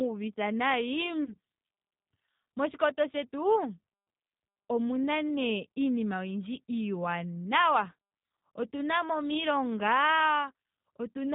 vitha nayi. Moshikoto shetu omuna nee iinima oyindji iiwanawa. Otunamo omilonga.